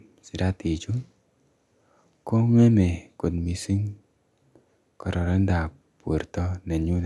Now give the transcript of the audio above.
siratik chu , kong'eme missing karannindab borta